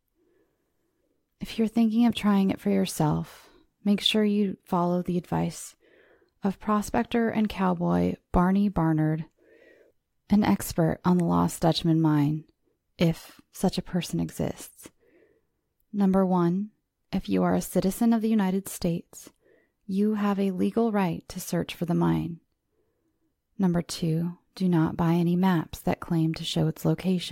If you're thinking of trying it for yourself, make sure you follow the advice of prospector and cowboy Barney Barnard an expert on the lost Dutchman mine, if such a person exists. Number one, if you are a citizen of the United States, you have a legal right to search for the mine. Number two, do not buy any maps that claim to show its location.